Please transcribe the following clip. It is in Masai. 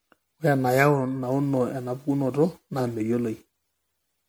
Ore enayau nauno enapukunoto naa meyioloi.